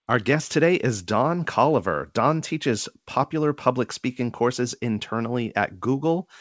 Our guest today is Don Colliver. Don teaches popular public speaking courses internally at Google